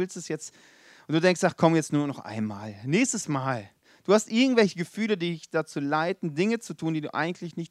willst es jetzt und du denkst, ach komm, jetzt nur noch einmal, nächstes Mal. Du hast irgendwelche Gefühle, die dich dazu leiten, Dinge zu tun, die du eigentlich nicht